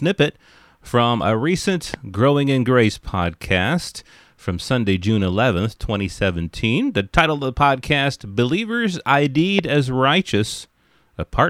snippet from a recent Growing in Grace podcast from Sunday, June 11th, 2017. The title of the podcast, Believers ID'd as Righteous Apart